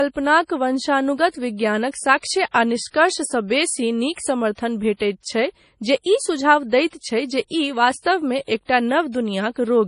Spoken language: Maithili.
परिकल्पनाक वंशानुगत विज्ञानक साक्ष्य आ निष्कर्ष सँ बेसी नीक समर्थन भेटैत छै जे ई सुझाव दैत छै जे ई, वास्तवमे, एकटा नव दुनियाक रोग